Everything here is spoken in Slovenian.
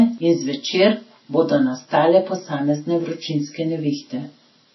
in zvečer bodo nastale posamezne vročinske nevihte.